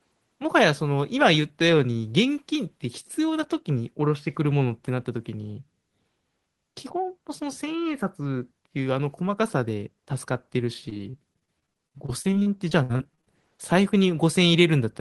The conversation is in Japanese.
もはやその今言ったように現金って必要な時に下ろしてくるものってなった時に基本その千円札っていうあの細かさで助かってるし5000円ってじゃあなん財布に5000円入れるんだった